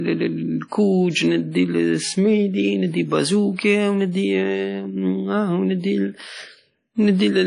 الكوج ندي السميلي ندي بزوكة وندي- وندي